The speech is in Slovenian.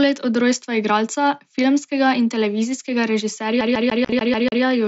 let od rojstva igralca, filmskega in televizijskega režiserja